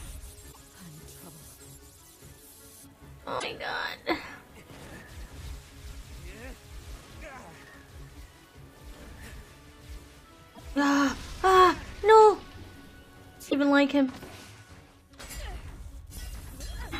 oh my god. even like him.